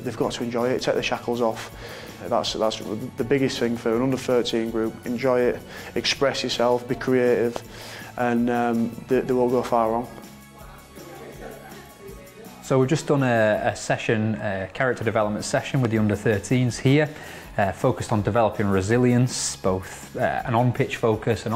they've got to enjoy it, take the shackles off. That's, that's the biggest thing for an under-13 group. Enjoy it, express yourself, be creative, and um, they, they won't go far wrong. So we've just done a, a session, a character development session with the under 13s here, uh, focused on developing resilience, both uh, an on-pitch focus, an